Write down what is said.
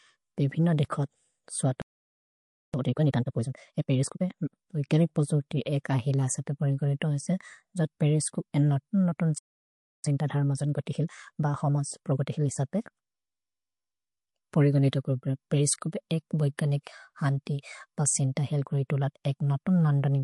बेबिनो देखोत् स्वतो ओदिर्को नितन्तो पोइजोम्। हेइ पेरिस्चोपे बोइकनि पोजोति एक् अहिल सपे परिगनितो हसे, जोत् पेरिस्चोपे नतुन्-नतुन् सिन्तहिल् हरमजन् गतिहिल् ब हमस् प्रगतिहिल् इसपे परिगनितो कोरिबिन। पेरिस्चोपे एक् बोइकनि हन्ति ब सिन्तहिल् कोरितुलत् एक् नतुन् नन्दनि